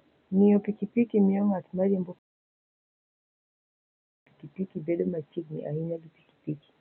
Ng'iyo pikipiki miyo ng'at mariembo pikipiki bedo machiegni ahinya gi pikipiki.